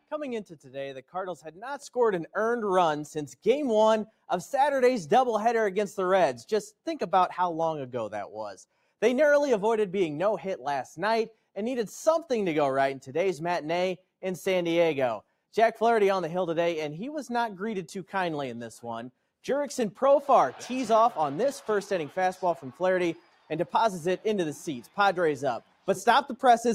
Coming into today, the Cardinals had not scored an earned run since game one of Saturday's doubleheader against the Reds. Just think about how long ago that was. They narrowly avoided being no hit last night and needed something to go right in today's matinee in San Diego. Jack Flaherty on the hill today, and he was not greeted too kindly in this one. Jurickson Profar tees off on this first inning fastball from Flaherty, and deposits it into the seats. Padres up. But stop the presses,